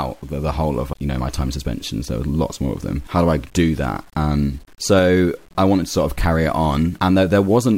the, the whole of, you know, my time suspensions, there were lots more of them. How do I do that? Um, so I wanted to sort of carry it on. And there, there wasn't